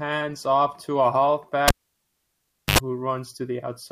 hands off to a halfback who runs to the outside.